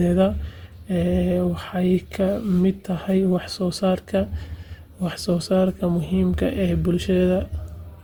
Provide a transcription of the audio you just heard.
waxayna ka mid tahay wax soo saarka muhiimka ah ee bulshada.